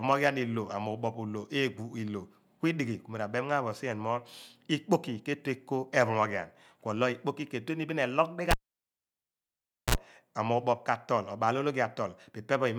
ephomoghian ilo amuubupi ulo eeghu io kuidighi ku mi ra bem ghaa bo sien mo ikpoki ketue eko ephomoghian kuelo ikpoki ke tue ni bin eloogh dighaagh a muubuph katool obaal ologhi ka tool ipeho